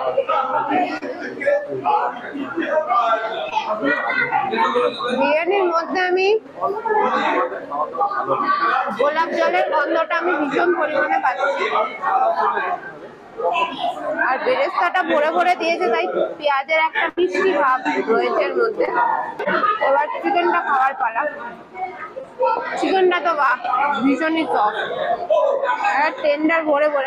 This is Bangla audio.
বিরিয়ানির মধ্যে আমি গোলাপ জলের গন্ধটা আমি ভীষণ পরিমাণে পাচ্ছি আর বেরেস্তাটা ভরে ভরে দিয়েছে তাই পেঁয়াজের একটা মিষ্টি ভাব রয়েছে এর মধ্যে এবার চিকেনটা খাওয়ার পালা চিকেনটা তো বা ভীষণই সফট আর টেন্ডার ভরে ভরে